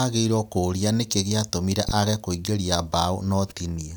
wagĩrĩirũo kũũria (nĩ kĩĩ gĩatũmire aage kũingĩrĩa mbao) no ti niĩ".